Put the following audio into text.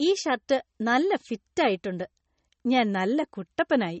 ഈ ഷർട്ട് നല്ല ഫിറ്റ് ആയിട്ടുണ്ട്. ഞാന്‍ നല്ല കുട്ടപ്പനായി.